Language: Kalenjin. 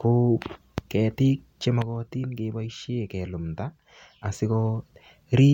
ko ketik chemokotin kelumnda asikorich